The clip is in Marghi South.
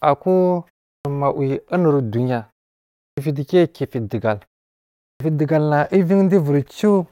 unuri mawisu kifi degi kifi dugalnc ivir du uvir ciwo